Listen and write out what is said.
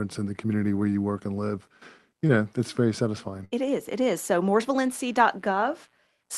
in the community where you work and live, you know, that's very satisfying. It is. It is. So mooresvillenc.gov